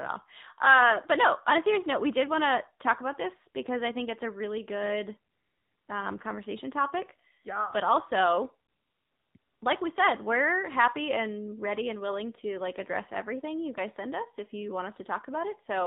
all. Uh, but no, on a serious note, we did want to talk about this because I think it's a really good um, conversation topic. Yeah. But also, like we said, we're happy and ready and willing to like address everything you guys send us if you want us to talk about it. So